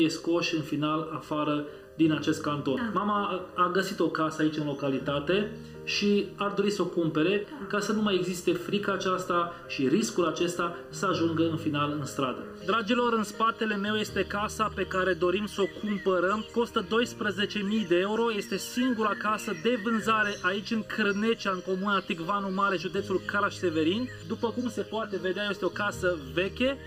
scoși în final afară din acest canton. Da. Mama a găsit o casă aici în localitate, și ar dori să o cumpere da. ca să nu mai existe frica aceasta și riscul acesta să ajungă în final în stradă. Dragilor, în spatele meu este casa pe care dorim să o cumpărăm. Costă 12.000 de euro, este singura casă de vânzare aici în Crnecea, în comuna Ticvanu Mare, județul Caraș-Severin. După cum se poate vedea, este o casă veche,